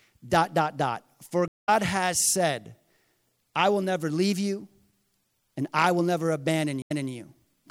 Dot, dot, dot. For God has said, I will never leave you and I will never abandon you.